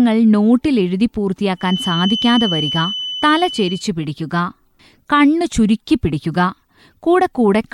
നോട്ടിൽ എഴുതി പൂർത്തിയാക്കാൻ സാധിക്കാതെ വരിക തല ചെരിച്ചു പിടിക്കുക കണ്ണു ചുരുക്കി പിടിക്കുക കൂടെ കൂടെ